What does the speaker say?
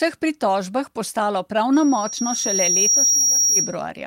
vseh pritožbah postalo pravnomočno šele letošnjega februarja.